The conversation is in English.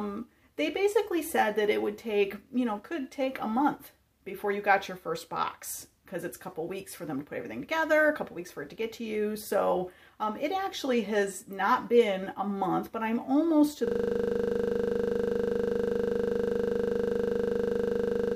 um, they basically said that it would take, you know, could take a month before you got your first box because it's a couple weeks for them to put everything together, a couple weeks for it to get to you. So um, it actually has not been a month, but I'm almost to way,